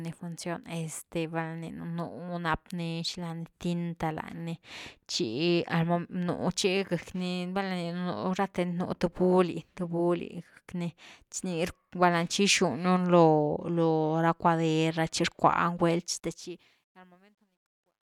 ni función este val nan gininu nuni nap ni xilani tinta lañni chi nú, chi gecky ni valna gininu nú th buli-th buli geckni chi ni valna, chi gixuniun lo-lo ra cuader chi rcuan guel te chi, al momento de ni cackua ni